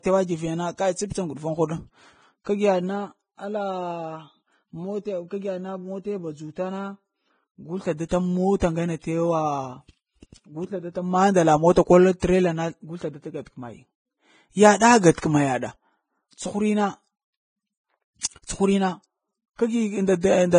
tewatər ya na kai tsiptsa ŋguɗufuŋ huɗ kag yaɗ na allaah a mote kag yaɗ na mote badzuta na gu sladataŋ mota ŋgane tewaa, gu sladata mandalis kol trella na gu slada slada gatəlama yiŋ. yada gatəma yiŋ yaɗa gatəkəma yaɗa cuhuri na chihuri na, ka gi nda-ndapnda